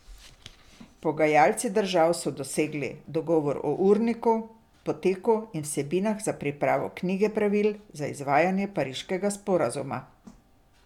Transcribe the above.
Pogajalci držav so dosegli dogovor o urniku, poteku in vsebinah za pripravo knjige pravil za izvajanje pariškega sporazuma.